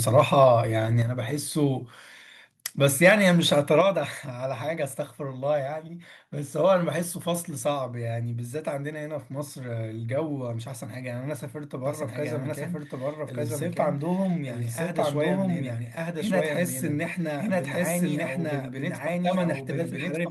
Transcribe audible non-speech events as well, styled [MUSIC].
بصراحة يعني أنا بحسه بس يعني أنا مش اعتراض [LAUGHS] على حاجة استغفر الله يعني بس هو أنا بحسه فصل صعب يعني بالذات عندنا هنا في مصر آه، الجو مش أحسن حاجة يعني أنا سافرت بره في كذا مكان الصيف عندهم يعني أهدى شوية من هنا هنا تحس إن إحنا بنعاني أو بن بندفع ثمن الاحتباس الحراري بتاع